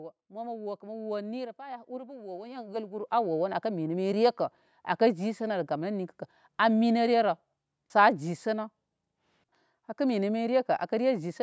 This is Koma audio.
wo, mo mə wo kə ni paya ur bə wo won. En wəl guru a wo won akə mi nə min rekə akə zisənərə gam nə ninkə kə a minə rerə sa a zisənə akə minə min rekə áré